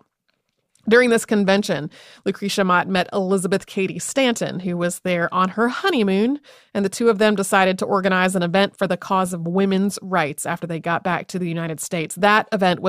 During this convention, Lucretia Mott met Elizabeth Cady Stanton, who was there on her honeymoon, and the two of them decided to organize an event for the cause of women's rights after they got back to the United States. That event